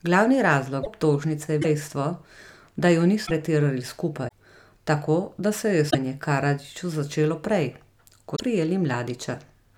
Glavni razlog obtožnice je dejstvo, da ju niso aretirali skupaj, tako da se je sojenje Karadžiću začelo prej, prijeli Mladića.